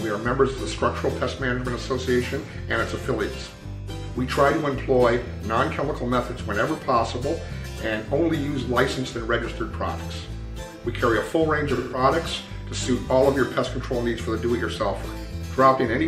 we are members the Structural Pest Management Association and its affiliates. We try to employ non-chemical methods whenever possible and only use licensed and registered products. We carry a full range products to suit all of your pest control needs for the do-it-yourselfer. Drop in